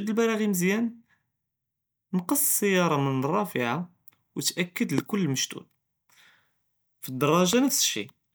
אלבּרַאגִ' מזְיַאן, נֶקֶס אלסַיָּארָה מן אלרָאפַעָה וְתַאכֵּד כּל מְשַדּוּד, פדּרַאגָה נַפְס שַיְ',